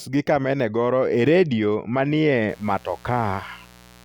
gi kameme goro e redio manie matokaa